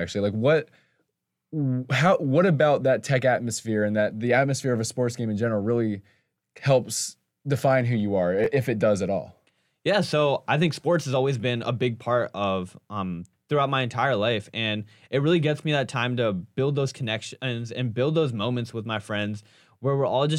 actually. Like what how what about that tech atmosphere and that the atmosphere of a sports game in general really helps define who you are if it does at all? Yeah, so I think sports has always been a big part of um throughout my entire life and it really gets me that time to build those connections and build those moments with my friends where we're all just